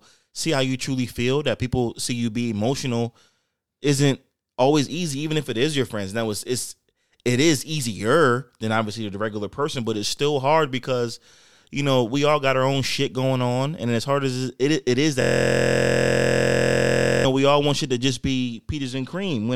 see how you truly feel. That people see you be emotional isn't always easy, even if it is your friends. Now it's it's it is easier than obviously the regular person, but it's still hard because you know we all got our own shit going on, and as hard as it, it is to know we all want shit to just be Peters and cream when